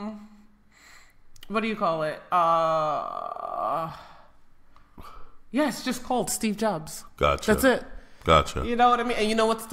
what do you call it? Uh, yeah, it's just called Steve Jobs. Gotcha. That's it. Gotcha. You know what I mean? And you know what's the